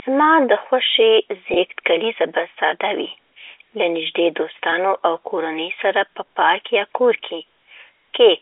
زما د خوښې زیږد کلیزه به ساده وي، له نږدې دوستانو او کورنۍ سره په پارک یا کور کې. کیک،